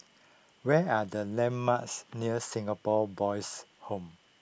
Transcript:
what are the landmarks near Singapore Boys' Home